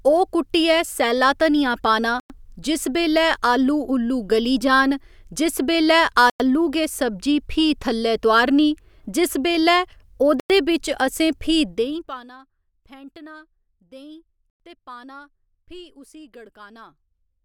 ओह् कुट्टियै सैल्ला धनियां पाना जिस बेल्लै आलू ऊल्लू गली जान जिस बेल्लै आलू गे सब्जी फ्ही थल्लै तोआ'रनी जिस बेल्लै ओह्दे बिच असें फ्ही देहीं पाना फैंटना देहीं ते पाना फ्ही उस्सी गड़काना